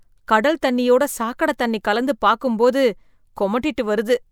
கடல் தண்ணியோட சாக்கடத் தண்ணி கலந்து பாக்கும் போது கொமட்டிட்டு வருது